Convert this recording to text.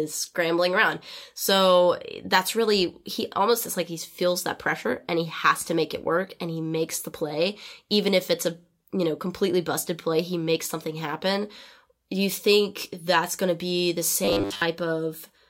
is scrambling around. So that's really he almost it's like he feels that pressure and he has to make it work and he makes the play, even if it's a you know completely busted play. He makes something happen. You think that's going to be the same type of